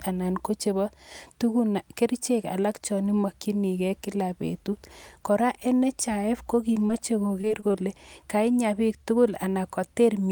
anan ko chebo tugun kerichek alak chon imokchinigei kila betut. Kora NHIF ko kimache koger kole kainya biik tugul anan kater